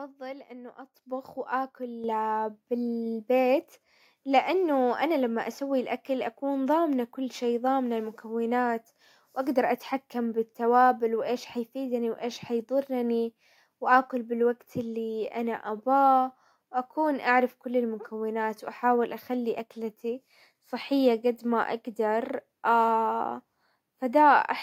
افظل انه اطبخ واكل بالبيت، لانه انا لما اسوي الاكل اكون ظامنة كل شي، ظامنة المكونات ، واقدر اتحكم بالتوابل، وايش حيفيدني، وايش حيظرني، واكل بالوقت اللي انا اباه، واكون اعرف كل المكونات، واحاول اخلي اكلتي صحية قد ما اقدر، فده